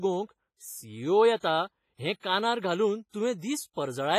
तगोवंक C. E. O. येता हें कानार घालून तुवें दीस परजळायलो